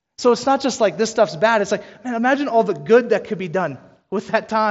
So it's not just like this stuff's bad. It's like, man, imagine all the good that could be done with that time.